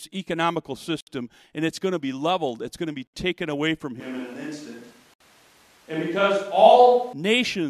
economical system, and it's going to be leveled. It's going to be taken away from him in an instant. And because all nations